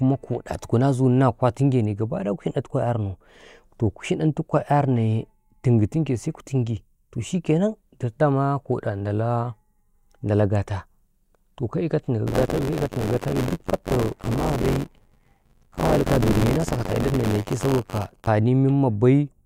kaɗa tuku nazu nonna lauke seku yinɗa tuku a ƙyarno tohku shinɗan seku a ƙyarnaye tingatinkiya sekutingi toh shikenan toh dama koda ndalau gata tohka ekawni ka gataƃi ka ekawni ka gataƃi dik fatta amadai ka walukaw adonniya na sakata idani naike saboka tani membai bai